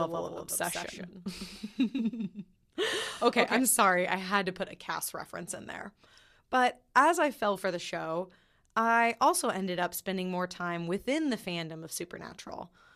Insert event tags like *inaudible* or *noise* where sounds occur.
the level of obsession. *laughs* *laughs* okay, I'm sorry. I had to put a cast reference in there. But as I fell for the show, I also ended up spending more time within the fandom of Supernatural.